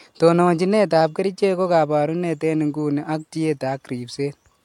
Tononjinet ab kerichek ko kabarunet en nguni ak tiet ak ribset